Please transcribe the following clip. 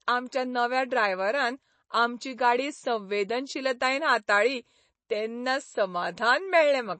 आमच्या नव्या ड्रायव्हरान आमची गाडी संवेदनशीलतायेन हाताळ्ळी तेन्ना समाधान मेळ्ळें म्हाका.